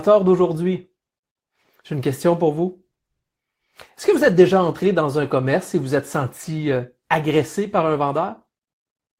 d'aujourd'hui. J'ai une question pour vous. Est-ce que vous êtes déjà entré dans un commerce et vous êtes senti euh, agressé par un vendeur?